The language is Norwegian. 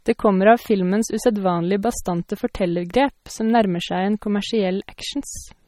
Det kommer av filmens usedvanlig bastante fortellergrep, som nærmer seg en kommersiell actions.